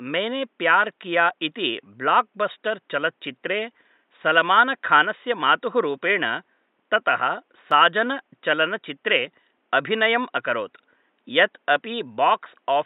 मैने प्यार् किया इति ब्लाक्बस्टर् चलच्चित्रे सलमानखानस्य मातुः रूपेण, ततः साजन चलच्चित्रे अभिनयम् अकरोत्, यत् अपि बाक्स्